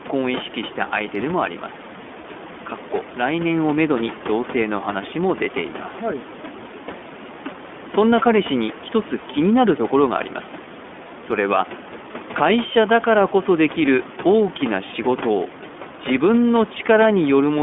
婚を意識した相手でもあります。かっこ来年をめどに同性の話も出ています、はい、そんな彼氏に一つ気になるところがありますそれは会社だからこそできる大きな仕事を自分の力によるも